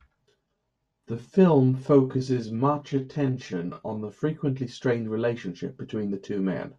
The film focuses much attention on the frequently strained relationship between the two men.